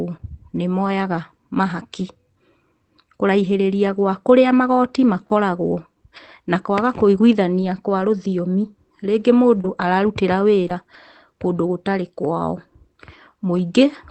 nĩmoyaga mahaki. Kũraihĩrĩria gwa kũrĩa magoti makoragwo, na kwaga kũigũithania kwa rũthiomi, rĩngĩ mũndũ ararũtĩra wĩra kũndũ gũtarĩ kwao, mũingĩ